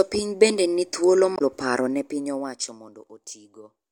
piny bende ni thuolo golo paro ne piny owacho mondo otigo.